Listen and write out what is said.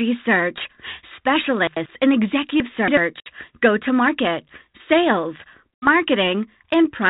Search, specialists in executive search, go to market, sales, marketing, and